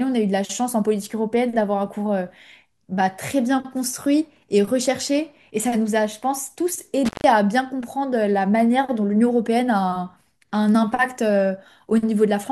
on a eu de la chance en politique européenne d'avoir un cours. euh, bah, très bien construit et recherché. Et ça nous a, je pense, tous aidés à bien comprendre la manière dont l'Union européenne a un, a un impact euh, au niveau de la